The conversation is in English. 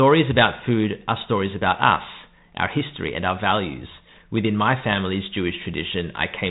Stories about food are stories about us, our history, and our values. Within my family's Jewish tradition, I came